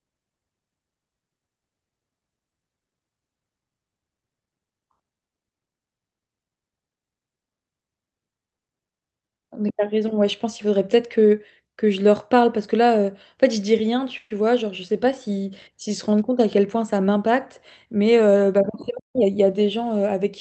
Mais t'as raison, ouais, je pense qu'il faudrait peut-être que, que je leur parle parce que là, euh, en fait, je dis rien, tu vois, genre, je sais pas si, s'ils se rendent compte à quel point ça m'impacte, mais euh, bah, forcément, il y, a il y a des gens euh, avec qui